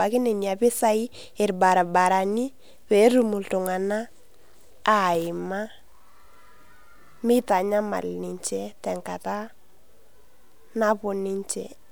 ebaki nena pisai irbaribarani, petum iltung'anak aima, mitanyamal ninche tenkata napuo ninche